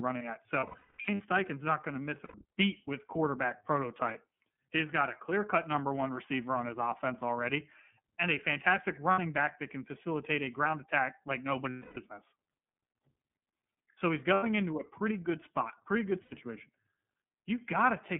running at. So Shane Steichen's not going to miss beat with quarterback prototype. He's got a clear cut number one receiver on his offense already and a fantastic running back that can facilitate a ground attack like nobody's business. So he's going into a pretty good spot, pretty good situation. You got to take